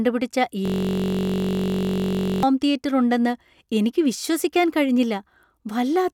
കണ്ടുപിടിച്ച ഈ home theatre ഉണ്ടെന്ന് എനിക്ക് വിശ്വസിക്കാൻ കഴിഞ്ഞില്ല. വല്ലാത്ത